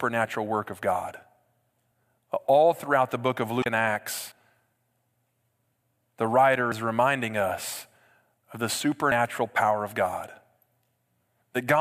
supernatural work of God. All throughout the book of Luke and Acts, the writer is reminding us of the supernatural power of God. That God